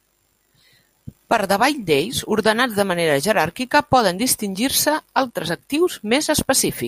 Per davall d'ells, ordenats de manera jeràrquica, poden distingir-se altres actius més específics.